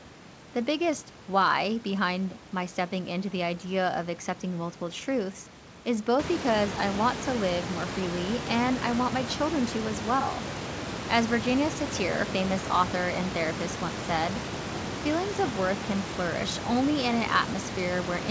The biggest why behind my stepping into the idea of accepting multiple truths is both because I want to live more freely and I want my children to as well. As Virginia Satir, famous author and therapist, once said, Feelings of worth can flourish only in an atmosphere where